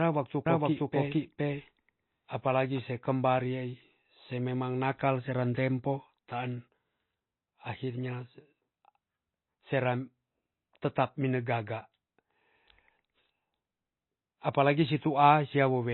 waktu kok'pe apalagi sekembari ei se memang nakal serentempo tan akhirnya seran tetap mi ne gaga apalagi situ asia